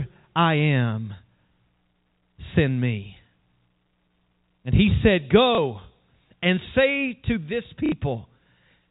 I am, send me. And he said, Go and say to this people,